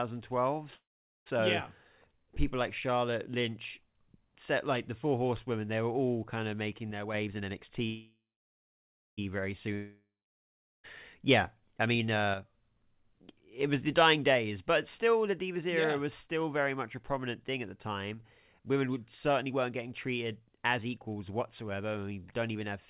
2012. So yeah. people like Charlotte Lynch, set like the Four Horsewomen, they were all kind of making their waves in NXT very soon yeah, I mean, uh, it was the dying days, but still the Divas era yeah. was still very much a prominent thing at the time. Women would certainly weren't getting treated as equals whatsoever. We don't even have